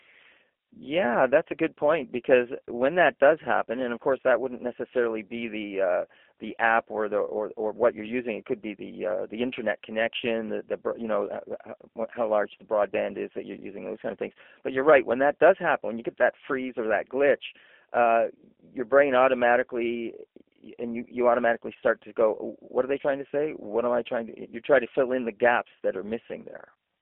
Yeah, that's a good point because when that does happen, and of course that wouldn't necessarily be the uh, the app or the or, or what you're using. It could be the uh, the internet connection, the the you know how large the broadband is that you're using, those kind of things. But you're right. When that does happen, when you get that freeze or that glitch, uh, your brain automatically and you, you automatically start to go, what are they trying to say? What am I trying to? You try to fill in the gaps that are missing there.